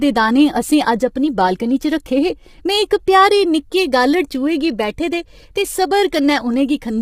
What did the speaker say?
दे दाने असें अज्ज अपनी बालकनी च रक्खे हे, में इक प्यारे निक्के गालढ़ चूहे गी बैठे दे ते सबर कन्नै उ'नें गी